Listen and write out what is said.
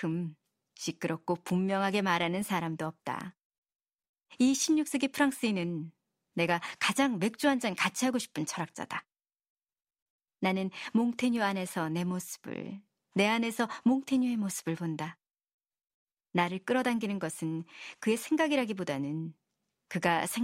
시끄럽고 분명하게 말하는 사람도 없다. 이 16세기 프랑스인은 내가 가장 맥주 한 잔 같이 하고 싶은 철학자다. 나는 몽테뉴 안에서 내 모습을, 내 안에서 몽테뉴의 모습을 본다. 나를 끌어당기는 것은 그의 생각이라기보다는 그가